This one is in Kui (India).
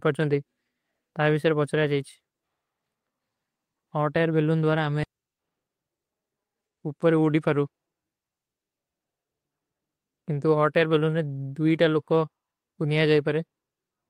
ଵିଶରେ ପଚ୍ଛର